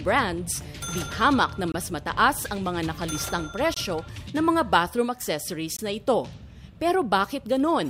brands, di hamak na mas mataas ang mga nakalistang presyo ng mga bathroom accessories na ito. Pero bakit ganon?